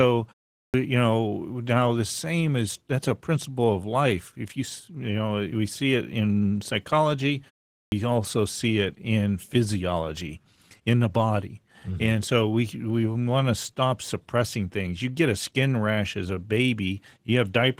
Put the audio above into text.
so we you know now the same is that's a principle of life if you you know we see it in psychology we also see it in physiology in the body mm-hmm. and so we we want to stop suppressing things you get a skin rash as a baby you have diaper